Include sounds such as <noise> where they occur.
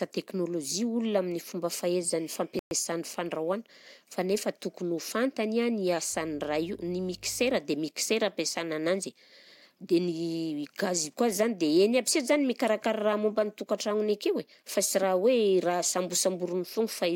teknôlôjia olona amin'ny fomba fahaizany fampiasany fandrahoana fa nefa tokony ho fantany a ny asan'ny raha io ny mixeura dia mixeura ampiasana ananjy, dia ny <hesitation> gazy koa zany, dia igny aby se zany mikarakara momba ny tokantragnony akeo e, fa sy raha hoe raha sambosamboriny foagna